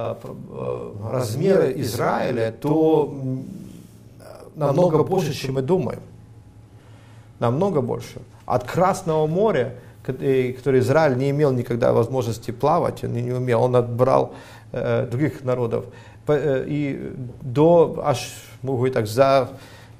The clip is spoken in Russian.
э размеры Израиля до намного больше, чем мы думаем. Намного больше. От Красного моря Э, который Израиль не имел никогда возможности плавать, он не умел, он отбрал э, других народов. Э, и до, аж, могу говорить так, за,